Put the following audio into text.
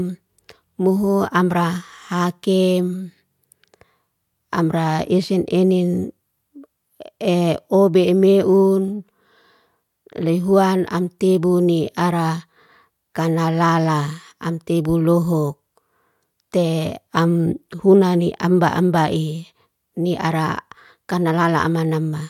muhu am ra hakeim. Am ra esen enin e obe emeun. Lei huan am teibu ni ara kanalala, am teibu lohok. Te am hunani amba amba'i, ni ara kanalala ama namma.